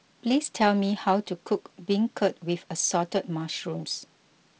please tell me how to cook Beancurd with Assorted Mushrooms